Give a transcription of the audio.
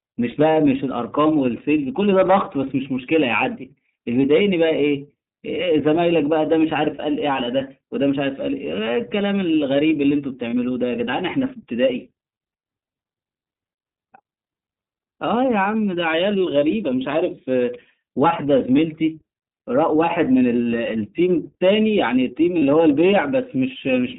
مش بقى مش الارقام والسيلز كل ده ضغط بس مش مشكله يعدي اللي بيضايقني بقى ايه إيه زمايلك بقى ده مش عارف قال ايه على ده وده مش عارف قال ايه إيه الكلام الغريب اللي انتوا بتعملوه ده يا جدعان احنا في ابتدائي اه يا عم ده عيال غريبة مش عارف آه، واحدة زميلتي رأى واحد من ال- التيم التاني يعني التيم اللي هو البيع بس مش مش